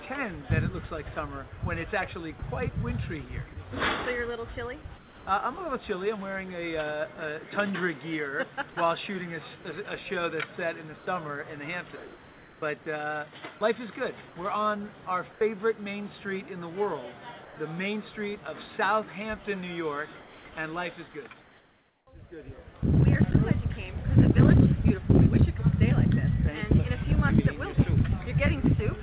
pretend that it looks like summer when it's actually quite wintry here. So you're a little chilly? Uh, I'm a little chilly. I'm wearing a, uh, a tundra gear while shooting a, a, show that's set in the summer in the Hamptons. But uh, life is good. We're on our favorite main street in the world, the main street of Southampton, New York, and life is good. Life is good here. We are so glad you came because the village looks beautiful. We wish it could stay like this. Thanks, and, getting soup?